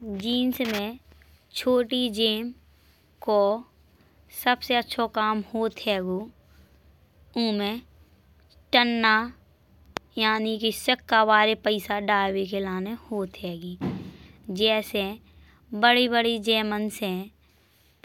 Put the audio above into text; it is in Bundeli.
जीन्स में छोटी जेब को सबसे अच्छो काम होत हैंगो। उमे तन्ना यानी कि सिक्का वाले पैसा डालबे के लाने होत हैंगी। जैसे बड़ी बड़ी जेबन से